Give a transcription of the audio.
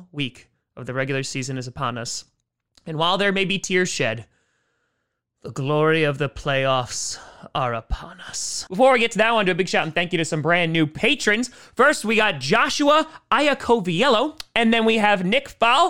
week of the regular season is upon us. And while there may be tears shed, the glory of the playoffs are upon us. Before we get to that one, do a big shout and thank you to some brand new patrons. First, we got Joshua Iacoviello, and then we have Nick Fowl